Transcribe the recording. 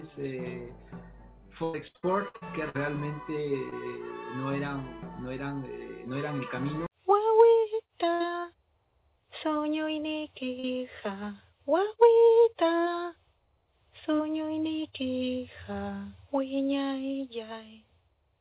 eh, Forexport que realmente no eran, no eran, eh, no eran el camino. Guaguita, y queja. Guaguita, sueño queja. y